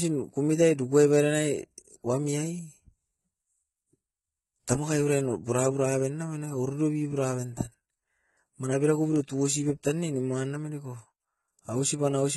wamsin kumitai duku avera nai wami ai. Tamukai oiran pura puraban na oin na ururobi burawen tan, mana bira kobiro tuosi pep tan ne nimuan na miniko. Ausipan, ausipan